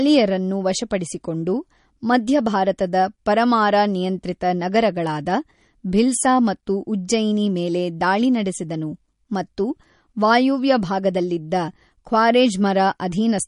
ಗ್ವಾಲಿಯರನ್ನು ವಶಪಡಿಸಿಕೊಂಡು, ಮಧ್ಯ ಭಾರತದ ಪರಮಾರಾ-ನಿಯಂತ್ರಿತ ನಗರಗಳಾದ ಭಿಲ್ಸಾ ಮತ್ತು ಉಜ್ಜಯಿನಿ ಮೇಲೆ ದಾಳಿ ನಡೆಸಿದನು ಮತ್ತು ವಾಯುವ್ಯ ಭಾಗದಲ್ಲಿದ್ದ ಖ್ವಾರೆಝ್ಮರ